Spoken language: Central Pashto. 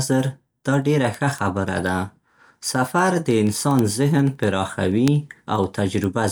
نظر دا ډېره ښه خبره ده. سفر د انسان ذهن پراخوي او تجربه